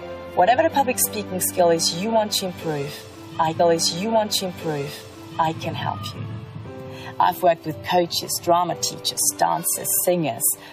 Whatever the public speaking skill is you want to improve, I can help you. I've worked with coaches, drama teachers, dancers, singers,